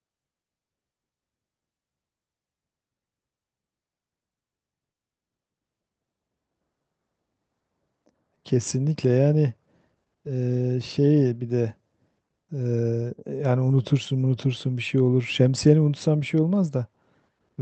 Kesinlikle yani eee şeyi bir de eee, yani unutursun, unutursun bir şey olur. Şemsiyeni unutsam bir şey olmaz da